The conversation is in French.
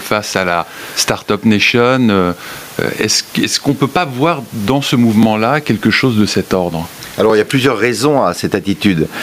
face à la Startup Nation euh, euh, Est-ce qu'on ne peut pas voir dans ce mouvement-là quelque chose de cet ordre Alors, il y a plusieurs raisons à cette attitude.